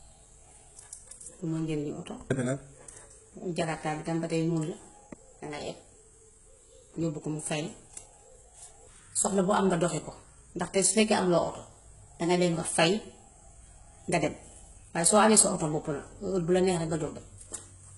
Moom ngeen di oto. Jakartaa tam ba tay noon la. Dangay eb, yóbbu ko mu fay. Soxla boo am nga doxi ko ndaxte su fekkee amuloo oto danga dem nga fay nga dem waaye soo amee sa oto boppa nag heure bu la neex rekk nga jóg dem.